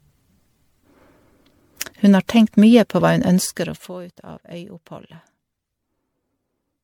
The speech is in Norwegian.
Hun har tenkt mye på hva hun ønsker å få ut av øyoppholdet.